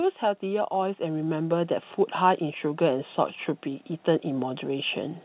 choose healthier oils and remember that food high in sugar and salt should be eaten in moderation